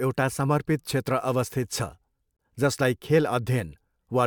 एउटा समर्पित क्षेत्र अवस्थित छ, जसलाई खेल अध्ययन वा